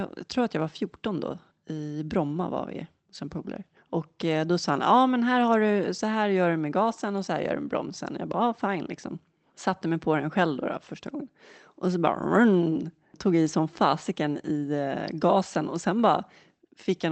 jag tror att jag var 14 då. I Bromma var vi som polare. Och eh, då sa han, ja ah, men här har du, så här gör du med gasen och så här gör du med bromsen. Jag bara, ah, fine liksom. Satte mig på den själv då, då första gången. Och så bara, run, tog i som fasiken i eh, gasen och sen bara fick jag